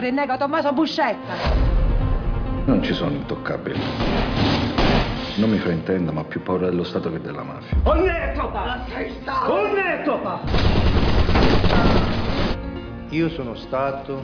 rinnego Tommaso Buscetta. Non ci sono intoccabili. Non mi fraintenda, ma ho più paura dello Stato che della mafia. Onnetopa! La sei stato! Onnetopa! Io sono stato